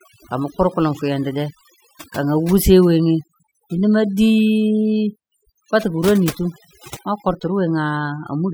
ka ng kur kulin fwiyen didde, ka a wuse we nge yinu mwa di fatu koroniyu ma kur tunuwe a mure.